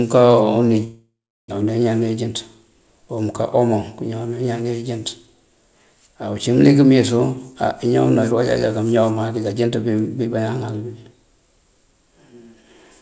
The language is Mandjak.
mëënká uníj keñawëna iñan ejënţ, mëënká omo keñawëna iñan ejënţ. Má uncí mëlik mëëyësu á këëñawëna wël ŋalënk bá këëñaw wël oko díkáan jënţ bí bañaan ŋal bí.